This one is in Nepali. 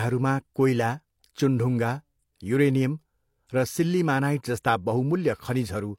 कोइला, चुनढुङ्गा, युरेनियम र सिल्लिमानाइट जस्ता बहुमूल्य खनिजहरू